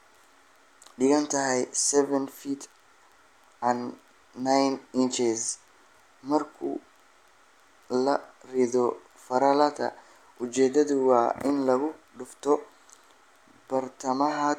dhiganta seven feet and nine inches markuu ka rido fallaaraha. Ujeedadu waa in lagu dhufto bartilmaameedka